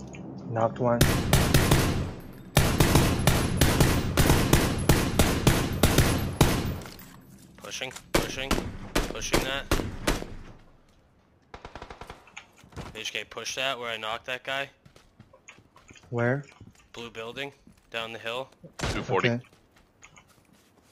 Knocked one. Pushing, pushing, pushing that. HK push that where I knocked that guy. Where? Blue building, down the hill. 240. Okay.